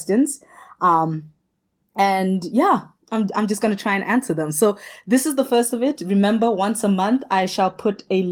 questions um and yeah I'm, I'm just going to try and answer them. So, this is the first of it. Remember, once a month, I shall put a